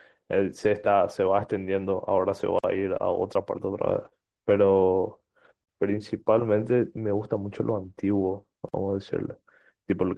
él se está, se va extendiendo, ahora se va a ir a otra parte otra vez. Pero Principalmente me gusta mucho lo antiguo, vamos a decirlo, Tipo lo que